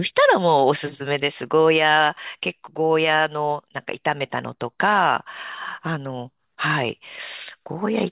したらもうおすすめです。ゴーヤー、結構ゴーヤーのなんか炒めたのとか、あの、はい。ゴーヤー